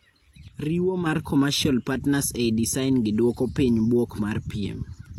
Riwo mar commercial partners ei design gi duoko piny buok mar piem.